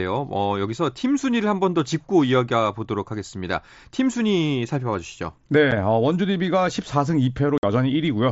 어, 여기서 팀 순위를 한 번 더 짚고 이야기해 보도록 하겠습니다. 팀 순위 살펴봐 주시죠. 네, 어, 원주 DB가 14승 2패로 여전히 1위고요.